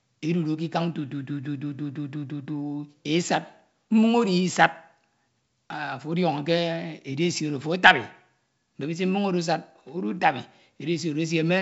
edu dọ ke ikun̄ tutu tutu esad, mmon̄ oro isad ofo orediọn̄ọ ke edosi oro ofo atabi mben̄ mmọn̄ oro asad udutabi edesi oro esie mme